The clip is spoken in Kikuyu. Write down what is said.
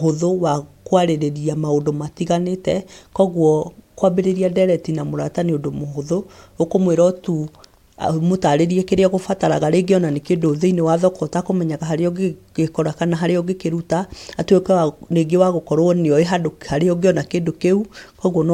ũhũthũ, wa kwarĩrĩria maũndũ matiganĩte, koguo, kwambĩrĩria ndereti na mũrata nĩúndũ mũhũthũ, ũkũmwĩra o tu amũtarĩrie kĩrĩa agũbataraga rĩngĩ ona nĩ kĩndũ thĩ-inĩ wa thoko ũtakũmenyaga harĩa ũngĩgĩkora kana harĩa ũngĩruta, atwĩke wa ningĩ wagũkorwo nĩoĩ handũ harĩa ũngĩona kĩndũ kĩu, koguo